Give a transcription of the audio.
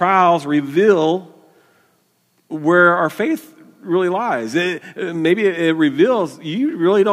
trials reveal where our faith really lies. It, maybe it reveals you really don't